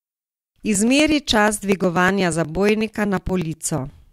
Izmeri čas dvigovanja zabojnika na polico.